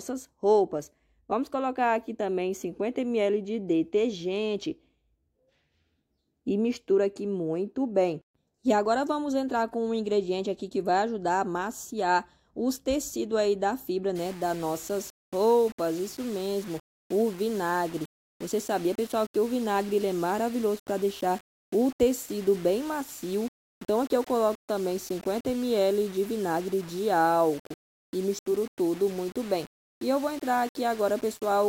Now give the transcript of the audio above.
nossas roupas. Vamos colocar aqui também 50 ml de detergente e mistura aqui muito bem. E agora vamos entrar com um ingrediente aqui que vai ajudar a maciar os tecidos aí da fibra, né, das nossas roupas, isso mesmo, o vinagre. Você sabia, pessoal, que o vinagre ele é maravilhoso para deixar o tecido bem macio. Então, aqui eu coloco também 50 ml de vinagre de álcool e misturo tudo muito bem. E eu vou entrar aqui agora, pessoal,